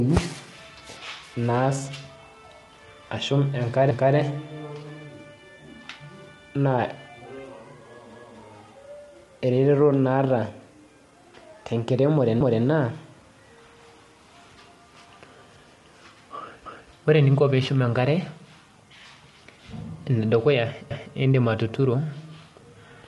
naas ashum enkare, naa ereteto naata tenkiremore naa, ore eninko pishum enkare, enedukuya idim atuturu